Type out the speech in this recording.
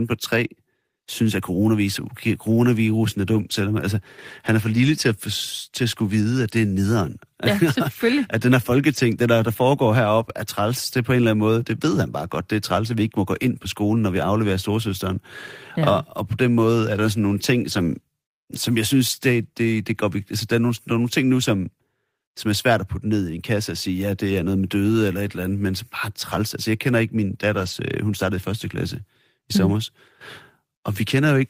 på tre synes, at coronavirus, coronavirusen er dum, selvom altså, han er for lille til at, for, til at skulle vide, at det er nederen. Ja, selvfølgelig. at den her folketing, det der, der foregår heroppe, er træls. Det på en eller anden måde, det ved han bare godt, det er træls, at vi ikke må gå ind på skolen, når vi afleverer storsøsteren. Ja. Og, og på den måde er der sådan nogle ting, som, som jeg synes, det, det, det går vigtigt. Altså, der er nogle, der er nogle ting nu, som, som er svært at putte ned i en kasse og sige, ja, det er noget med døde eller et eller andet, men som bare træls. Altså, jeg kender ikke min datters, øh, hun startede i første klasse i mm. sommer. Mm. Og vi kender jo